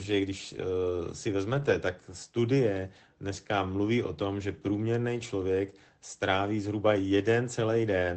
když eh, si vezmete, tak studie dneska mluví o tom, že průměrný člověk stráví zhruba jeden celý den